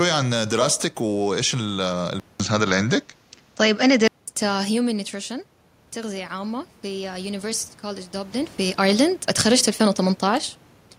شوي عن دراستك وايش البزنس هذا اللي عندك طيب انا درست هيومن نيوتريشن تغذيه عامه في يونيفرسيتي كولج دبلن في ايرلند اتخرجت 2018